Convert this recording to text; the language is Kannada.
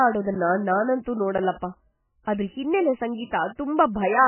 ಆಡೋದನ್ನ ನಾನಂತೂ ನೋಡಲ್ಲಪ್ಪ. ಅದ್ರ್ ಹಿನ್ನೆಲೆ ಸಂಗೀತ ತುಂಬಾ ಭಯ